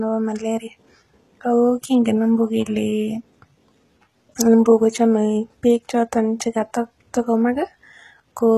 nebo malaria ako kingen mbu kele chome beek choton chekatogomak ko